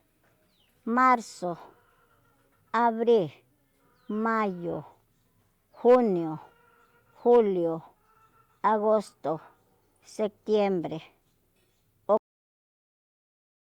marso abríil mayo junio julio agosto setiembre